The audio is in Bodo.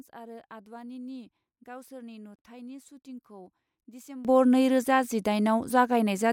आरो आडवाणीनि गावसोरनि नुथाइनि शूटिंखौ दिसेम्बर नैरोजा जिदाइनआव जागायनाय